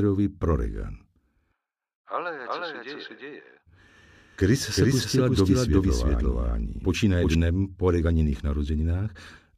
pro Reagan. Ale co se děje? Chris se pustila do vysvětlování. Počínaje dnem po Reganiných narozeninách,